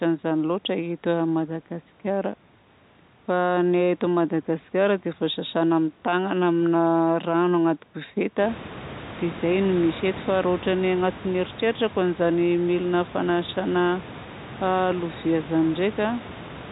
an'izany loatra eto Madagasikara. Fa ho agnay eto Madagasikara dia efa sasana amin'ny tagnana amina rano agnaty koveta dia efa zay no misy eto. Raha ohatra ny agnaty ny eritreritrako amin'izany milina fanasana lovia izany ndraika